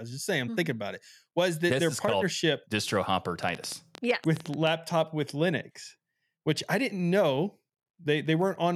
was just saying, I'm mm-hmm. thinking about it. Was that this their partnership, Distro Hopper Titus, yeah, with laptop with Linux, which I didn't know they they weren't on